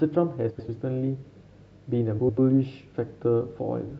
Trump has recently been a bullish factor for oil